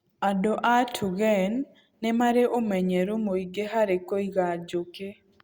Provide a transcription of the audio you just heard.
Andũ a Tugen nĩ marĩ ũmenyeru mũingĩ harĩ kũiga njũkĩ.